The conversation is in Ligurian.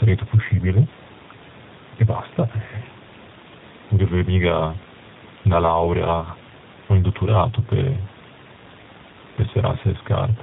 streito poscibile e basta. No gh'é veu miga unna laurea ò un dottorato pe serrâse e scarpe.